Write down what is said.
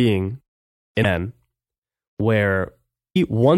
being in man where wants